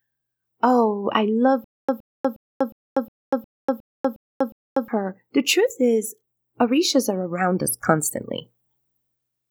oh, I love her. The truth is, Orishas are around us constantly.